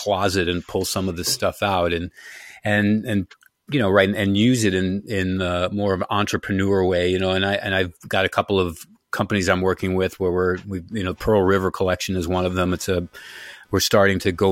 closet and pull some of this stuff out and and and you know right and use it in in a uh, more of an entrepreneur way you know and I and I've got a couple of companies I'm working with where we're we you know Pearl River Collection is one of them. It's a we're starting to go